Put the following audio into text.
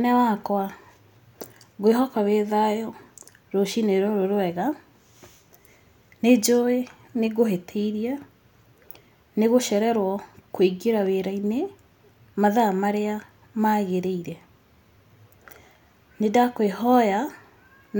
wakwa, ngwĩhoka wĩ thayũ rũcinĩ rũrũ rwega. Nĩ njũĩ nĩ ngũhĩtĩirie, nĩ gũcererwo kũingĩra wĩra-inĩ mathaa marĩa maagĩrĩire. Nĩ ndakwĩhoya